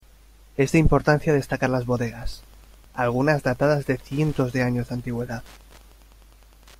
Es de importancia destacar las bodegas, algunas datadas de cientos de años de antigüedad.